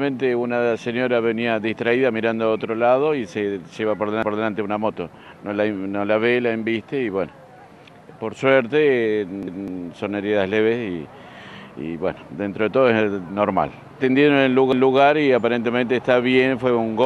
una señora venía distraída mirando a otro lado y se lleva por delante una moto. No la, ve, la embiste y bueno, por suerte mm, son heridas leves y, y bueno, dentro de todo es normal. Tendieron el lugar y aparentemente está bien, fue un